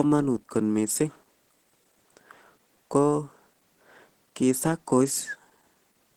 kamanut mising ko ki SACCOS